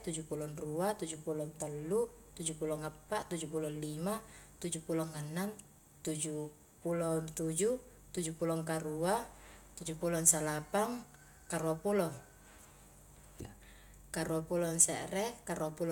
tuju pulo rua, tuju pulo tallu, tuju pulo appa, tuju pulo lima, tuju pulo annang, tuju pulo tuju, tuju pulo karua, tuju pulo salapang, karua pulo, karua pulo se're, karua pulo